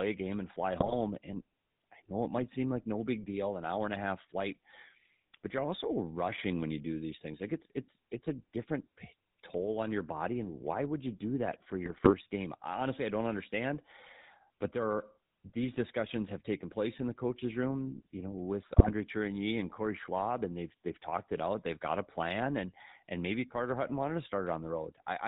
a game, and fly home. And I know it might seem like no big deal, an hour and a half flight but you're also rushing when you do these things. Like it's it's it's a different toll on your body. And why would you do that for your first game? Honestly, I don't understand. But there are these discussions have taken place in the coaches' room, you know, with Andre Tourigny and Corey Schwab, and they've they've talked it out. They've got a plan, and and maybe Carter Hutton wanted to start it on the road. I,